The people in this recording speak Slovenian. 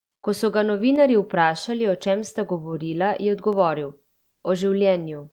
Ko so ga novinarji vprašali, o čem sta govorila, je odgovoril: "O življenju.